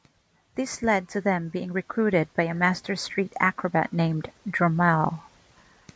This led to them being recruited by a master street acrobat named Dromale.